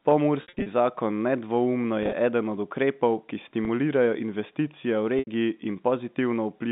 Pomurski zakon nedvoumno je eden od ukrepov, ki stimulirajo investicije v regiji in pozitivno vpliva